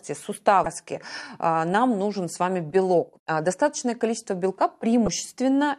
суставы, связки, а, нам нужен с вами белок. А, достаточное количество белка преимущественно